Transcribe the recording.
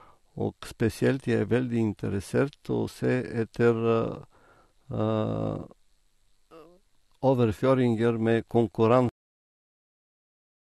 Og spesielt jeg er veldig interessert å se etter overføringer med konkurranser